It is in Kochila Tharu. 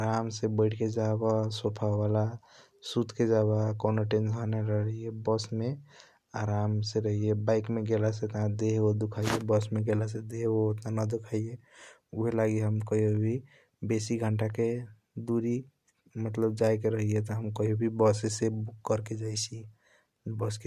आराम से बैठ के जब सोफ़ा वाला सूत के जब कॉनो टेंशन न रहैया बस मे आराम से रहैया बाइक गेला से देह ओह दुखाइया बस मे गेला से ओटन देह न दुखाइया । ऊहएलगी हम कहियों वी बेसी घंटा के दूरी मतलब जायके रहिया त हम कहियों वी बस से बुक कर के जैसी बस के